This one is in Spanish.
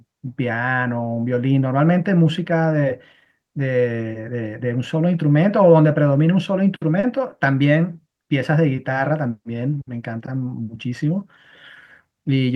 un piano, un violín. Normalmente música de, de, de- de un solo instrumento o donde predomina un solo instrumento. También piezas de guitarra, también me encantan muchísimo. Y